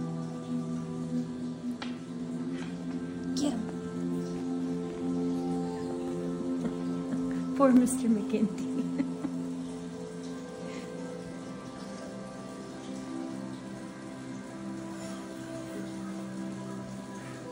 Poor Mr. McGinty.